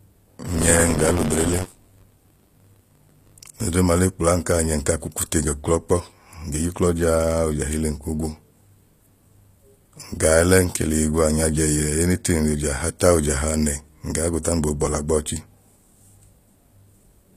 n'nyẹ ngaa l'odre le nlodre ọma le kpla nkaa nyẹ nkaa ku kuche gọ nu uklọ kpọ, nge y'uklọ jaaaa ojẹhili nku gu, ngaa lẹ nke l'iye gwa n yajẹ yẹẹ anything ojahata ojahanẹ ngaa guta ngboo gbọla gbọọchi.